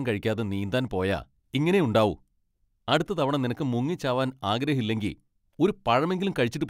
കഴിയ്ക്കാതെ നീന്താൻ പോയാ ഇങ്ങനെയേ ഉണ്ടാവൂ. അടുത്ത തവണ നിനക്ക് മുങ്ങിച്ചാവാൻ ആഗ്രഹം ഇല്ലെങ്കി, ഒരു പഴമെങ്കിലും കഴിച്ചിട്ട്